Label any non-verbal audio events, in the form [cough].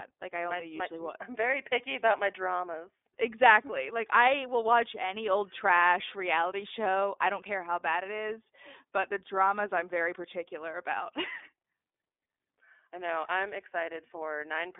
Like I only my, usually watch. I'm very picky about my dramas. Exactly. like I will watch any old trash reality show. I don't care how bad it is, but the dramas I'm mm-hmm. very particular about. [laughs] I know. I'm excited for Nine